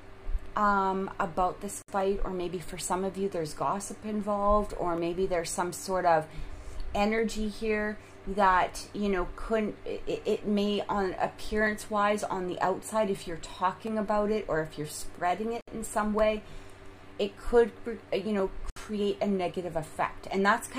um, about this fight, or maybe for some of you there's gossip involved, or maybe there's some sort of energy here that you know couldn't it, it may on appearance wise on the outside if you're talking about it or if you're spreading it in some way it could you know create a negative effect and that's kind